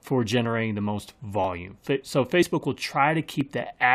for generating the most volume. So Facebook will try to keep the